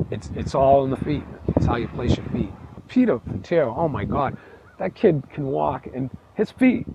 It's it's all in the feet. It's how you place your feet. Peter Patero, oh my God, that kid can walk, and his feet